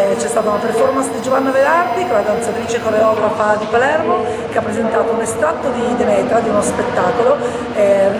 stata una performance di Giovanna Velardi, che è danzatrice coreografa di Palermo, che ha presentato un estratto di Demetra, di uno spettacolo, eh,